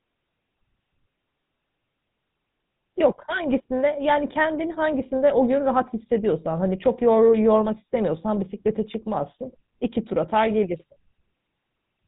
Yok. Hangisinde yani kendini hangisinde o gün rahat hissediyorsan hani çok yor, yormak istemiyorsan bisiklete çıkmazsın. İki tur atar gelirsin.